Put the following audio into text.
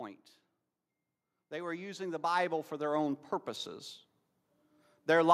point. They were using the Bible for their own purposes. Their